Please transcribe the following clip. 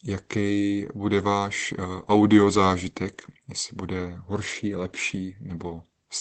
jaký bude váš eh, audio zážitek, jestli bude horší, lepší nebo